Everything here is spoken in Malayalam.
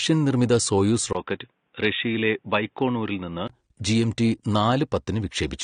റഷ്യൻ നിർമ്മിത സോയൂസ് റോക്കറ്റ്, റഷ്യയിലെ ബൈകോണൂരിൽ നിന്ന് ജിഎംടി നാല് പത്തിന് വിക്ഷേപിച്ചു.